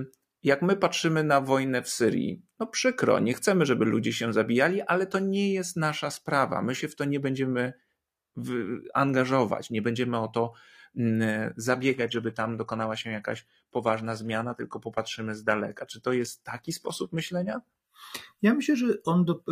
jak my patrzymy na wojnę w Syrii. No przykro, nie chcemy, żeby ludzie się zabijali, ale to nie jest nasza sprawa. My się w to nie będziemy angażować, nie będziemy o to mm, zabiegać, żeby tam dokonała się jakaś poważna zmiana, tylko popatrzymy z daleka. Czy to jest taki sposób myślenia? Ja myślę, że on do